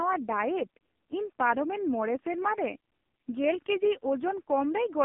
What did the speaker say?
ᱱᱟᱶᱟ ᱰᱟᱭᱮᱴ ᱤᱧ ᱯᱟᱨᱚᱢᱮᱱ ᱕ ᱥᱮᱨᱢᱟ ᱨᱮ ᱑᱐ ᱠᱮᱡᱤ ᱳᱡᱚᱱ ᱠᱚᱢ ᱨᱮᱭ